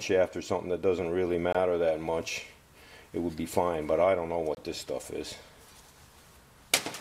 shaft or something that doesn't really matter that much it would be fine but I don't know what this stuff is